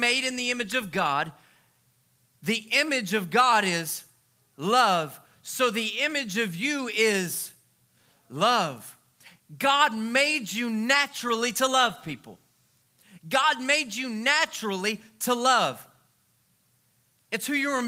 made in the image of God. The image of God is love. So the image of you is love. God made you naturally to love people. God made you naturally to love. It's who you were